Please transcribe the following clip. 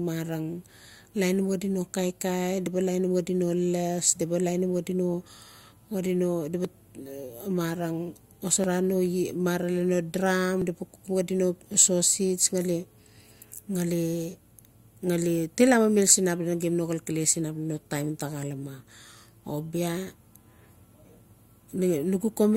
marang lainim xadi no kaikai xadi no las di baa di baa xosara no ie lalan abia no drum kukim no pu sosis xale-xale til amimil sin no xalkale sin abia no taim taa xaleme o bia nugu